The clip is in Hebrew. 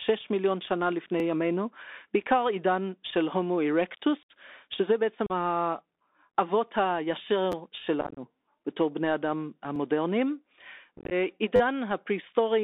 שש מיליון שנה לפני ימינו, בעיקר עידן של הומו אירקטוס, שזה בעצם האבות הישר שלנו בתור בני אדם המודרניים, ועידן הפרהיסטורי